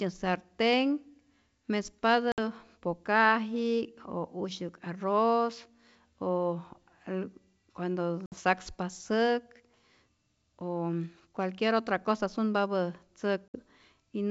sartenh mespatä pokaji'k, o usyäk arroz o o cuando't sakspa säk, o cualquier otra cosa sunpapä ntzäkä y